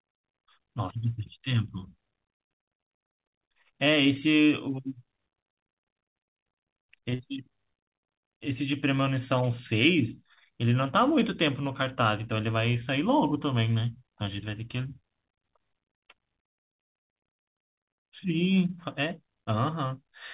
Nossa, bastante tempo. É, esse, o- esse, esse de Premonição seis ele não tá há muito tempo no cartaz, então ele vai sair logo também, né? Então a gente vai ter que Sim, é. Aham.